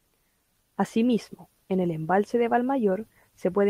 Asimismo, en el embalse de Valmayor se pueden